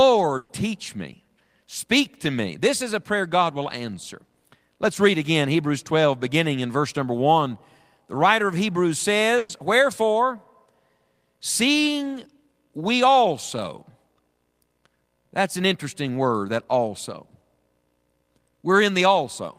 Lord, teach me, speak to me. This is a prayer God will answer. Let's read again Hebrews 12, beginning in verse number 1. The writer of Hebrews says, Wherefore, seeing we also, that's an interesting word, that also. We're in the also.